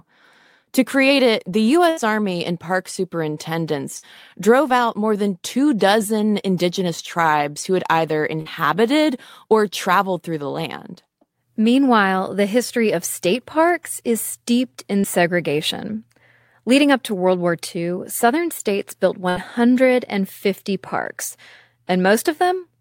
To create it, the U.S. Army and park superintendents drove out more than two dozen indigenous tribes who had either inhabited or traveled through the land. Meanwhile, the history of state parks is steeped in segregation. Leading up to World War II, southern states built 150 parks, and most of them